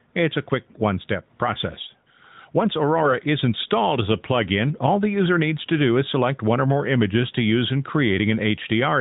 It's a quick one step process. Once Aurora is installed as a plugin, all the user needs to do is select one or more images to use in creating an HDR